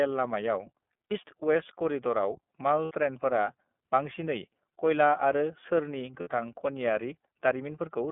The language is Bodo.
रेल लामायाव ईस्ट-वेस्ट करिडराव माल ट्रेनफोरा बांसिनै कयला आरो सोरनि गोथां खनियारि दारिमिनफोरखौ